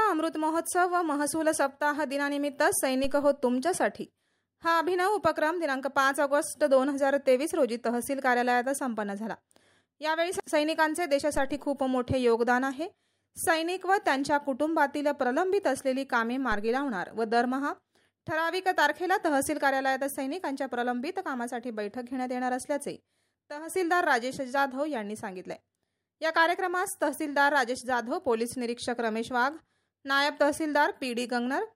अमृत महोत्सव व महसूल सप्ताह दिनानिमित्त सैनिक हो तुमच्यासाठी हा अभिनव उपक्रम दिनांक पाच ऑगस्ट दोन हजार तेवीस रोजी तहसील कार्यालयात संपन्न झाला यावेळी सैनिकांचे देशासाठी खूप मोठे योगदान आहे सैनिक व त्यांच्या कुटुंबातील प्रलंबित असलेली कामे मार्गी लावणार व दरमहा ठराविक तारखेला तहसील कार्यालयात सैनिकांच्या प्रलंबित कामासाठी बैठक घेण्यात येणार असल्याचे तहसीलदार राजेश जाधव यांनी सांगितले या कार्यक्रमास तहसीलदार राजेश जाधव पोलीस निरीक्षक रमेश वाघ नायब तहसीलदार पी डी गंगनर